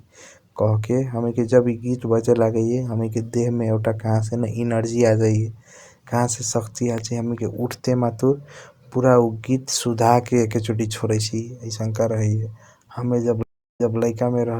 कहके हणीके जब ई गीत बजे लागैया हमणिके देह मे कहा से एउटा एनर्जी । आजाइया कहा से सकती आजाइया हम्नीके उठाते मातुर पूरा उ गीत सुद्धा के एकचोटी क्षोर्राईसी आईसंक रहैया । हमे जब लाइक रहली